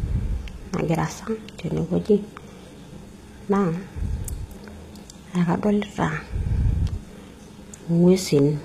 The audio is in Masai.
nagira aasa tene wueji naa ekadolita ngwesin